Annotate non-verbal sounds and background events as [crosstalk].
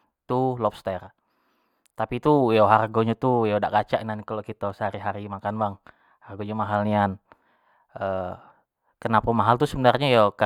tu lobster, tapi tu hargo nyo tu yo dak kacak nian kalo kito makan sehari-hari bang, hargo nyo mahal nian [hesitation] kenapo mahal tu sebenarnyo iyo